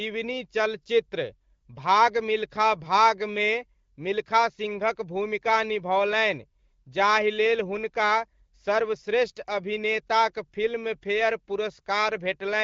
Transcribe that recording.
जीवनी चलचित्र 'भाग मिल्खा भाग' मे मिल्खा सिंहक भूमिका निभओलनि जाहि लेल हुनका सर्वश्रेष्ठ अभिनेताक फिल्मफेयर पुरस्कार भेटलनि।